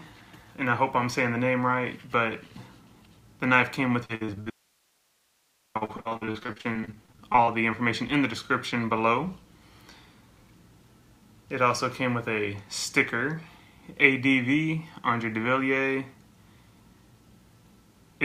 and I hope I'm saying the name right, but the knife came with his business will put all the description, all the information in the description below. It also came with a sticker ADV, Andre Devilliers.